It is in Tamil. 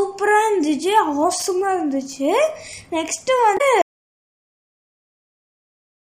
சூப்பராக இருந்துச்சு ஆசமாக இருந்துச்சு நெக்ஸ்ட்டு